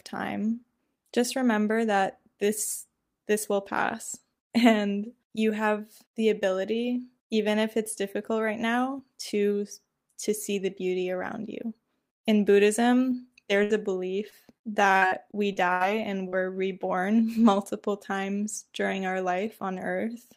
time, just remember that this this will pass and you have the ability even if it's difficult right now to to see the beauty around you in buddhism there's a belief that we die and we're reborn multiple times during our life on earth